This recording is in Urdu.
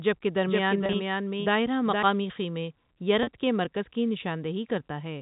جبکہ درمیان میں دائیرہ مقامی خیمے، یرت کے مرکز کی نشاندہی کرتا ہے۔